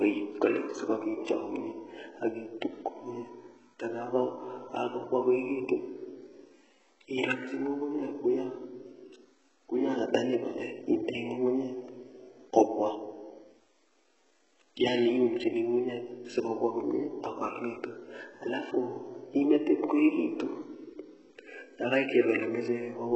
koit kole sikobityo komye akitub komye takakobwa koekitu iramji ngungunyek kouyo katanyi kole indoi ngungunyek kobwa yaani iumchini ngunyek sikobwa komye akokararanitu alafu imete ipkoeekitu yokoiker kole meche